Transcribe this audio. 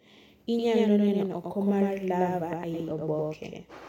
inyalo neno oko mar larvae ei oboke